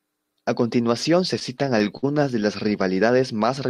A continuación se citan algunas de las rivalidades más